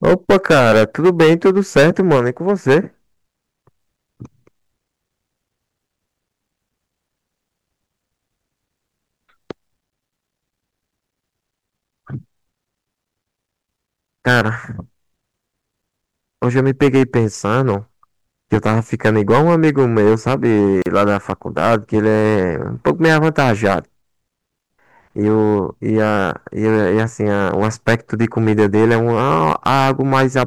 Opa, cara, tudo bem, tudo certo, mano, e com você? Cara, hoje eu me peguei pensando que eu tava ficando igual um amigo meu, sabe, lá da faculdade, que ele é um pouco meio avantajado. E, o, e, a, e, a- e assim, a- o aspecto de comida dele é um, a- algo mais à